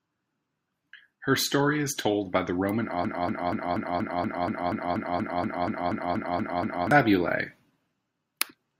Her story is told by the Roman author "Fabulae".